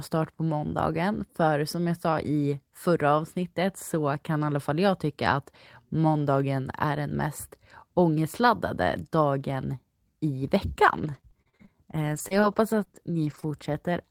start på måndagen. För som jag sa i förra avsnittet så kan i alla fall jag tycka att måndagen är den mest ångestladdade dagen i veckan. Eh, så jag hoppas att ni fortsätter